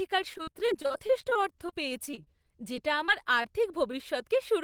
সূত্রে যথেষ্ট অর্থ পেয়েছি যেটা আমার আর্থিক ভবিষ্যৎকে